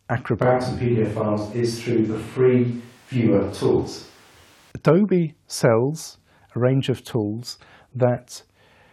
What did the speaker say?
Acrobat and PDF files is through the free viewer tools. Adobe sells a range of tools that